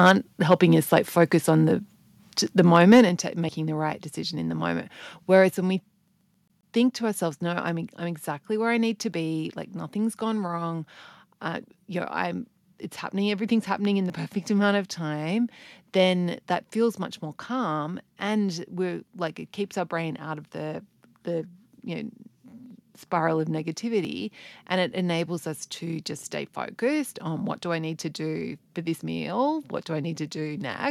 aren't helping us like focus on the the moment and t- making the right decision in the moment. Whereas when we think to ourselves, no, I'm I'm exactly where I need to be. Like nothing's gone wrong. Uh, you know, I'm it's happening. Everything's happening in the perfect amount of time. Then that feels much more calm, and we're like it keeps our brain out of the the you know spiral of negativity and it enables us to just stay focused on what do I need to do for this meal? What do I need to do next